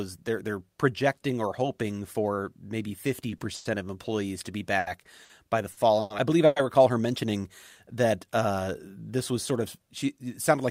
was they're they're projecting or hoping for maybe fifty percent of employees to be back by the fall. And I believe I recall her mentioning that uh, this was sort of she sounded like